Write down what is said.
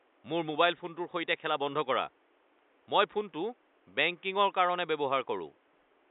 মোৰ মোবাইল ফোনটোৰ সৈতে খেলা বন্ধ কৰা। মই ফোনটো বেংকিঙৰ কাৰণে ব্যৱহাৰ কৰোঁ।